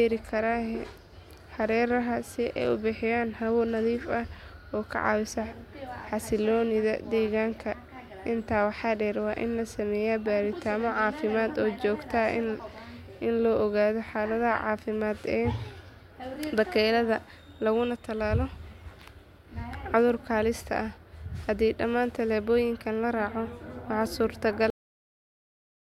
laguna talalo cudhurka halista